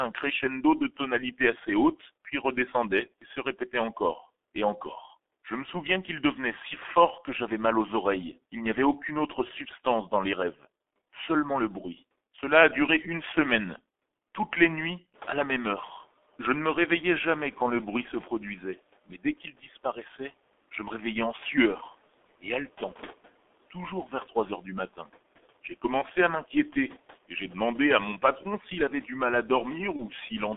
un crescendo de tonalité assez haute, puis redescendait et se répétait encore et encore. Je me souviens qu'il devenait si fort que j'avais mal aux oreilles. Il n'y avait aucune autre substance dans les rêves, seulement le bruit. Cela a duré une semaine, toutes les nuits à la même heure. Je ne me réveillais jamais quand le bruit se produisait, mais dès qu'il disparaissait, je me réveillais en sueur et haletant, toujours vers trois heures du matin. J'ai commencé à m'inquiéter et j'ai demandé à mon patron s'il avait du mal à dormir ou s'il